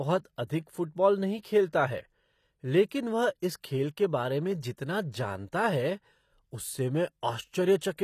बहुत अधिक फ़ुटबॉल नहीं खेलता है लेकिन वह इस खेल के बारे में जितना जनता है उससे मैं आश्चर्यचकित